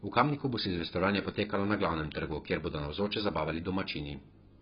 V Kamniku bo silvestrovanje potekalo na Glavnem trgu, kjer bodo navzoče zabavali Domačini.